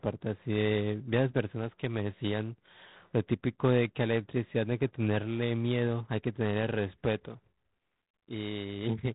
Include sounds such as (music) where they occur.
parte así de varias personas que me decían lo típico de que a la electricidad no hay que tenerle miedo, hay que tenerle respeto. Y (laughs)